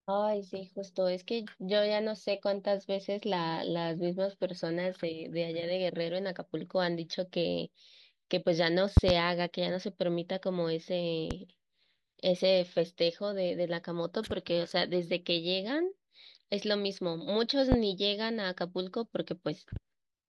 Ay, sí, justo. Es que yo ya no sé cuántas veces la, las mismas personas de, de allá de Guerrero en Acapulco han dicho que pues ya no se haga, que ya no se permita como ese, ese festejo de, de la Camoto, porque, o sea, desde que llegan es lo mismo. Muchos ni llegan a Acapulco porque pues